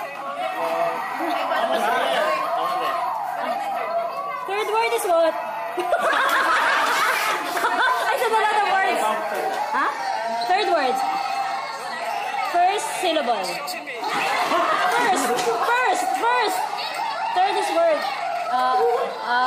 Third word is what? available. First, first, first. Third is word. Uh,